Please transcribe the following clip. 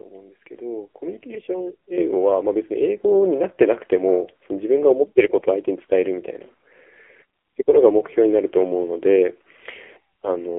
思うんですけど、コミュニケーション英語は、まあ、別に英語になってなくても、その自分が思っていることを相手に伝えるみたいなところが目標になると思うので、あ